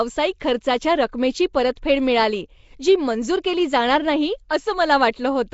व्यावसायिक खर्चाच्या रकमेची परतफेड मिळाली, जी मंजूर केली जाणार नाही असं मला वाटलं होतं.